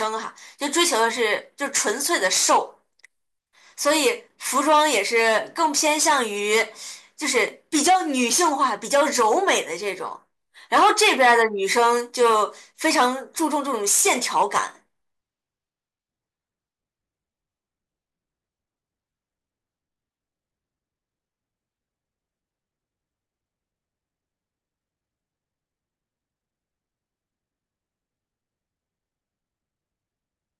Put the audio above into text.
生哈，就追求的是就纯粹的瘦。所以服装也是更偏向于，就是比较女性化、比较柔美的这种。然后这边儿的女生就非常注重这种线条感，